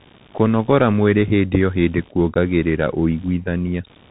Kũnogora mwĩrĩ hĩndĩ o hĩndĩ kũongagĩrĩra ũĩgũĩthanĩa